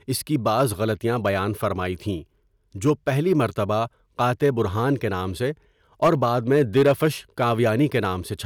اس کی بعض غلطیاں بیان فرمائی تھیں جو پہلی مرتبہ قاطع برہان کے نام سے اور بعد میں دِرَفْشِ کاویانی کے نام سے